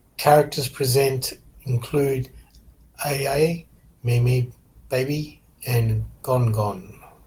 Characters present include AiAi, MeeMee, Baby, and GonGon.